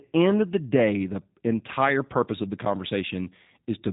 end of the day, the entire purpose of the conversation is to